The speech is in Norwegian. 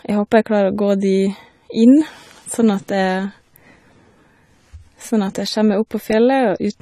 jeg håper jeg klarer å gå de inn sånn at sånn at jeg kjem meg opp på fjellet og